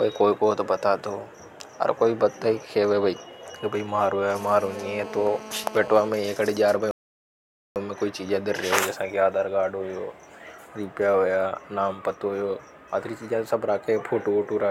कोई। तो बता तो और कोई बताई है वह भी कोई कोई खेवे मारू है मारू नहीं है तो बेटवा में एकड़ी जार बाय उमे कोई चीजें दिर रहे हैं जैसा कि आधार कार्ड हुए हो। रूपया होया नाम पतो होया अत्री चीजें सब राके फोटो टू